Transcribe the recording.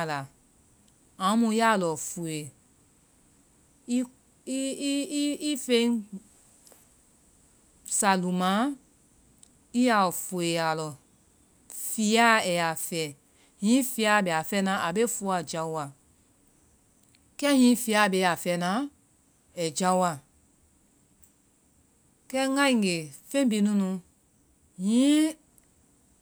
la, amu ya lɔ fuue. Ii feŋ sa luma, ii ya lɔfuue a lɔ. fia ya fɛ. Hiŋi fia bɛ a fɛna, a be fua jaowa. Kɛ hiŋi fia be a fɛna, ai jaowa. Kɛ ngae nge, feŋ bi nunu hiŋi